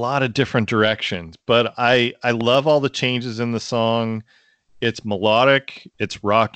lot of different directions, but I I love all the changes in the song. It's melodic, it's rocking,